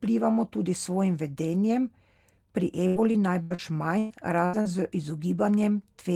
vplivamo tudi s svojim vedenjem, pri eboli najbrž manj, razen z izogibanjem